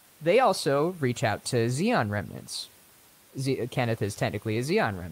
they also reach out to Zeon remnants. Z- uh, Kenneth is technically a Zeon